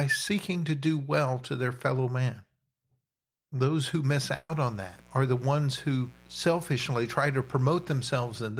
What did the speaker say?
seeking to do well to their fellow man. Those who miss out on that are the ones who selfishly try to promote themselves in